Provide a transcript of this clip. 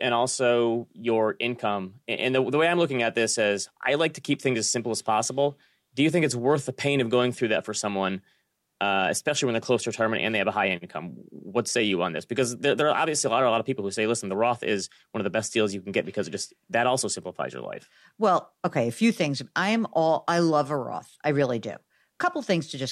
and also your income? And the, the way I'm looking at this is I like to keep things as simple as possible. Do you think it's worth the pain of going through that for someone? Uh, especially when they're close to retirement and they have a high income. What say you on this? Because there, there are obviously a lot, a lot, of people who say, listen, the Roth is one of the best deals you can get because it just that also simplifies your life. Well, okay, a few things. I am all I love a Roth. I really do. A couple things to just